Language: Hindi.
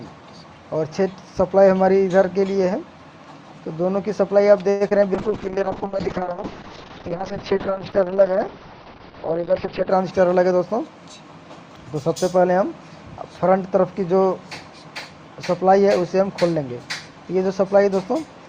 और छः सप्लाई हमारी इधर के लिए है तो दोनों की सप्लाई आप देख रहे हैं बिल्कुल क्लियर आपको मैं दिखा रहा हूँ तो यहाँ से छः ट्रांजिस्टर अलग है और इधर से छः ट्रांजिस्टर अलग है दोस्तों तो सबसे पहले हम फ्रंट तरफ की जो सप्लाई है उसे हम खोल लेंगे तो ये जो सप्लाई है दोस्तों